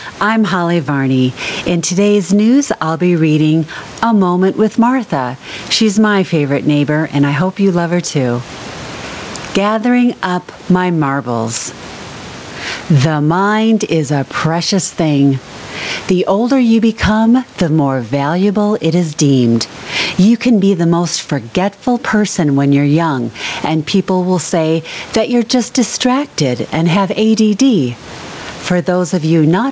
I'm Holly Varney. In today's news, I'll be reading A Moment with Martha. She's my favorite neighbor, and I hope you love her too. Gathering Up My Marbles. The mind is a precious thing. The older you become, the more valuable it is deemed. You can be the most forgetful person when you're young, and people will say that you're just distracted and have ADD. For those of you not